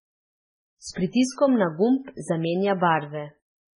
S pritiskom na gumb zamenja barve.